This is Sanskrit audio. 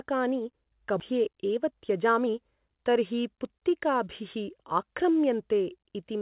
पुस्तकानि मध्ये एव त्यजामि, तर्हि पुत्तिकाभिः आक्रम्यन्ते इति